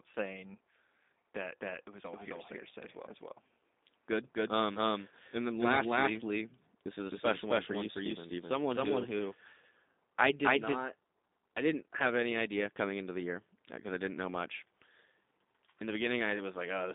saying that it was all hearsay as well. Good. Um, and then lastly, this is a special one for you, Stephen. Someone who I did not, I didn't have any idea coming into the year because uh, I didn't know much in the beginning, I was like, oh, this